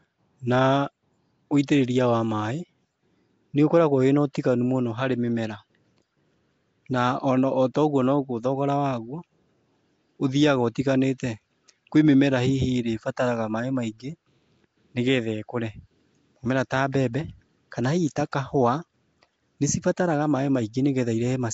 na ũitĩrĩria wa maaĩ nĩ ũkoragwo wĩ na ũtiganu mũno harĩ mĩmera. Na otoguo no noguo thogora wa guo ũthĩaga ũtiganĩte. Kwĩ mĩmera hihi ĩrĩa ibataraga maaĩ maingĩ nĩgetha ĩkũre, mĩmera ta mbembe kana hihi ta kahũa nĩ cibataraga maaĩ maingĩ nĩgetha irehe